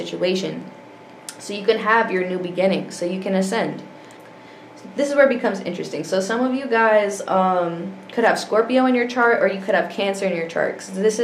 situation. So you can have your new beginning, so you can ascend this is where it becomes interesting. So some of you guys um, could have Scorpio in your chart or you could have Cancer in your chart. So this